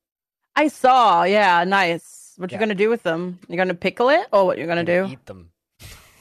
I saw. Yeah, nice. What yeah. you gonna do with them? You gonna pickle it, or what you gonna, gonna do? Eat them.